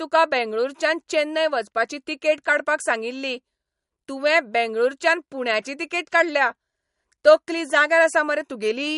तुका बेंगळूरच्यान चेन्नय वचपाची तिकेट काडपाक सांगिल्ली, तुवें बेंगळूरच्यान पुण्याची तिकेट काडल्या. तकली जाग्यार आसा मरे तुगेली?